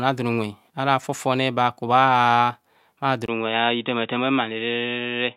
onunwe aithemathema mani re,